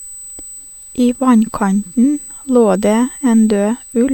I vannkanten lå det en død